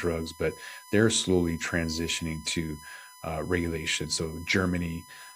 drugs, but they're slowly transitioning to uh, regulation. So Germany